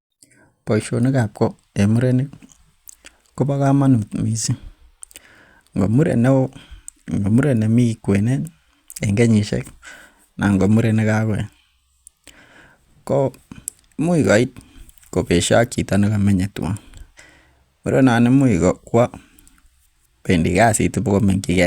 Boishonikab ko en murenik kobokomonut mising, ng'omuren neoo, ng'omuren nemii kwenet en kenyishek anan ko muren nekokoet ko imuch koit kobesho ak chito nekomenye twaan, konon imuch kwoo kwendi kasit kwokomengyike